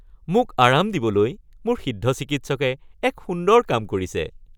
মোক আৰাম দিবলৈ মোৰ সিদ্ধ চিকিৎসকে এক সুন্দৰ কাম কৰিছে